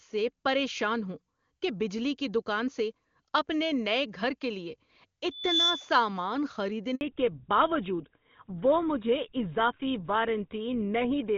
سے پریشان ہوں کہ بجلی کی دکان سے اپنے نئے گھر کے لیے اتنا سامان خریدنے کے باوجود وہ مجھے اضافی وارنٹی نہیں دے